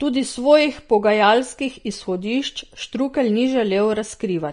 Tudi svojih pogajalskih izhodišč Štrukelj ni želel razkrivati.